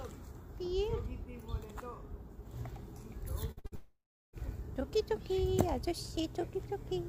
Toki toki, Ajushi toki toki.